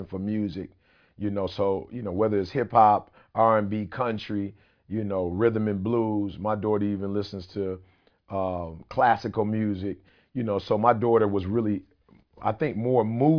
for music, you know, so, you know, whether it's hip hop, R&B, country, you know, rhythm and blues. My daughter even listens to um, classical music, you know, so my daughter was really, I think, more moved